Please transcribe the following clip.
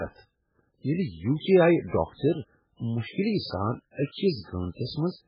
ییٚلہ UK ER doctor مشکلی سان أکس گٲنٹس منٛز